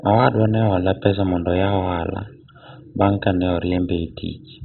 owadwa ne ohola pesa mondo ayaw ohala bang' kane oriemba e tich